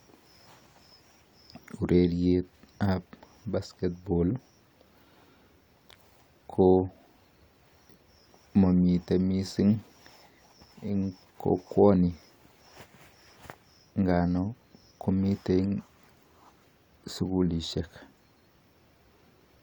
Urereyet ap basket baall ko mamitei misssing kokwanii ngaa noo ko mamitei sugulisheek